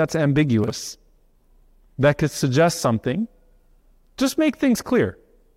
that's ambiguous, that could suggest something, just make things clear,